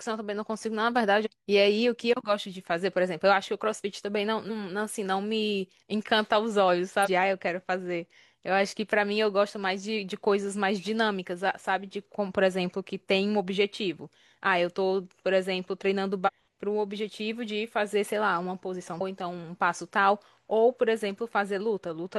eu também não consigo, na verdade, E aí, o que eu gosto de fazer, por exemplo, eu acho que o CrossFit também não, não, não, assim, não me encanta aos olhos, sabe? De, ah, eu quero fazer. Eu acho que pra mim eu gosto mais de, de coisas mais dinâmicas, a- sabe? De como, por exemplo, que tem um objetivo. Ah, eu tô, por exemplo, treinando para o objetivo de fazer, sei lá, uma posição então um passo tal, ou, por exemplo, fazer luta. Luta